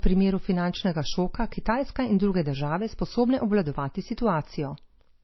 primeru finančnega šoka Kitajska in druge države sposobne obvladovati situacijo?